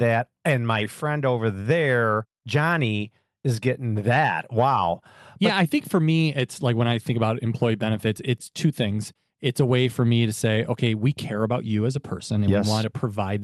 that, and my friend over there, Johnny, is getting that. Wow. But- yeah, I think for me, it's like when I think about employee benefits, it's two things. It's a way for me to say, okay, we care about you as a person and yes. we want to provide